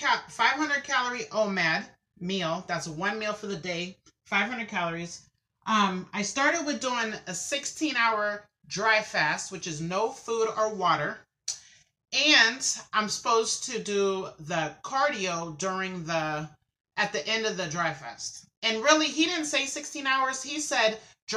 cap, 500 calorie OMAD meal. That's one meal for the day, 500 calories. Um, I started with doing a 16 hour dry fast, which is no food or water. And I'm supposed to do the cardio during the at the end of the dry fast. And really, he didn't say 16 hours. He said